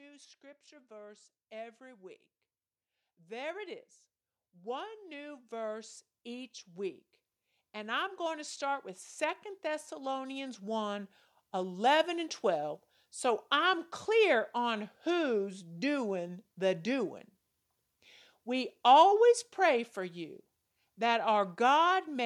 new scripture verse every week. There it is, one new verse each week. And I'm going to start with Second Thessalonians 1 11 and 12 so I'm clear on who's doing the doing. We always pray for you that our God may